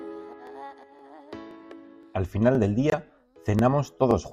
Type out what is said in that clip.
al final del día cenamos todos